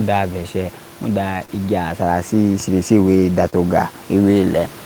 muda vɛi enshɛ ɛgya sinisi ewɛ datu oga ewɛ ele